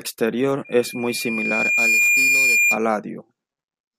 exterior es muy similar al estilo de Palladio.